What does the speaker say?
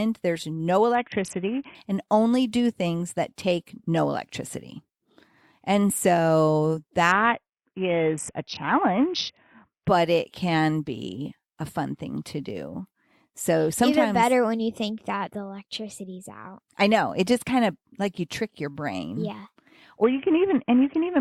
there's no electricity and only do things that take no electricity. And so that is a challenge, but it can be a fun thing to do. So sometimes even better when you think that the electricity's out. I know it just kind of like you trick your brain. Yeah. Or you can even, and you can even